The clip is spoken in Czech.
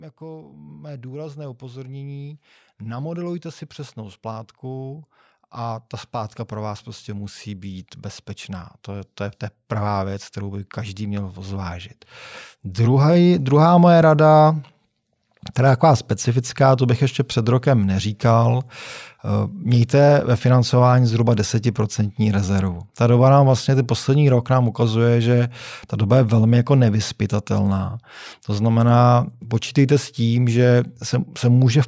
jako mé důrazné upozornění, namodelujte si přesnou splátku, a ta splátka pro vás prostě musí být bezpečná. To je, to je, to je pravá věc, kterou by každý měl zvážit. Druhá, druhá moje rada, která je taková specifická, to bych ještě před rokem neříkal. Eh, mějte ve financování zhruba 10% rezervu. Ta doba nám vlastně, ty poslední rok nám ukazuje, že ta doba je velmi jako nevyspytatelná. To znamená, počítejte s tím, že se, se může v